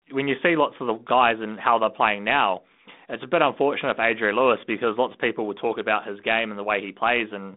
when you see lots of the guys and how they're playing now, it's a bit unfortunate for Adrian Lewis because lots of people will talk about his game and the way he plays and